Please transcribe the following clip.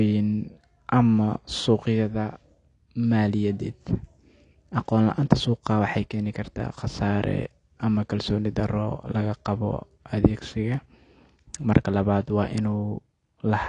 ama suuqyada maaliyadeed. Aqoon la’aanta suuqa waxay keeni kartaa khasaare ama kalsooni darro laga qabo adeeggiisa. Marka labaad, waa inuu